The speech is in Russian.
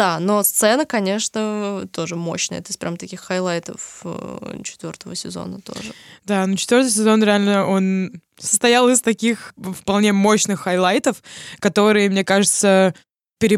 да, но сцена, конечно, тоже мощная. Это прям таких хайлайтов э, четвертого сезона тоже. Да, ну четвертый сезон реально он состоял из таких вполне мощных хайлайтов, которые, мне кажется,